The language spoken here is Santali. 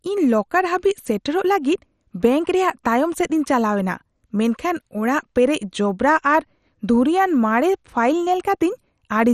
ᱤᱧ ᱞᱚᱠᱟᱨ ᱦᱟᱹᱵᱤᱡ ᱥᱮᱴᱮᱨᱚᱜ ᱞᱟᱹᱜᱤᱫ ᱵᱮᱝᱠ ᱨᱮᱭᱟᱜ ᱛᱟᱭᱚᱢ ᱥᱮᱫ ᱤᱧ ᱪᱟᱞᱟᱣ ᱮᱱᱟ, ᱢᱮᱱᱠᱷᱟᱱ ᱚᱲᱟᱜ ᱯᱮᱨᱮᱡ ᱡᱚᱵᱨᱟ ᱟᱨ ᱫᱷᱩᱲᱤᱭᱟᱱ ᱢᱟᱨᱮ ᱯᱷᱟᱹᱭᱤᱞ ᱧᱮᱞ ᱠᱟᱛᱮᱧ ᱟᱹᱲᱤᱥ